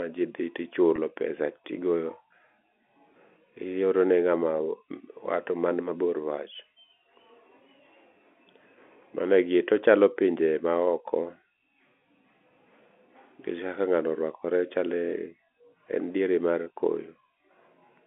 idhi tichulo pesa to igoyo ioro ne wat man mabor wach, mano egim, to ochalo pinje ma oko nikech kaka ng'ano oruakre en diere koyo.